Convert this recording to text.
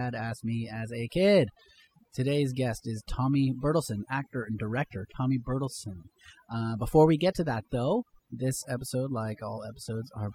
asked me as a kid. Today's guest is Tommy Bertelson, actor and director Tommy Bertelson. Uh, before we get to that, though, this episode, like all episodes, are